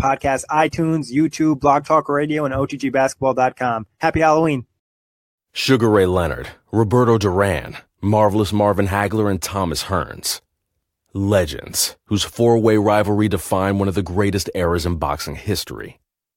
podcast, iTunes, YouTube, Blog Talk Radio, and OTGBasketball.com. Happy Halloween. Sugar Ray Leonard, Roberto Duran, Marvelous Marvin Hagler, and Thomas Hearns. Legends, whose four way rivalry defined one of the greatest eras in boxing history.